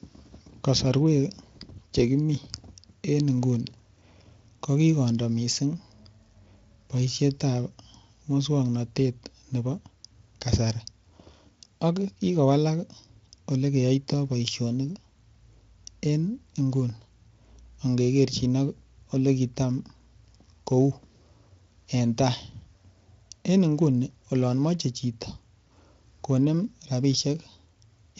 Kasarwek chekimi en nguni kokikondo mising' boishetab muswong'natet nebo kasari ak kikowalak ole keyoitoi boishonik en nguni ngekerchin ak ole kitam kou en tai en nguni olon mochei chito konem rabishek